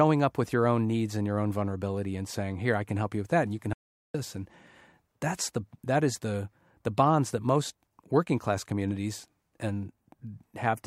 showing up with your own needs and your own vulnerability and saying, "Here, I can help you with that, and you can this." And that's the that is the the bonds that most working class communities and have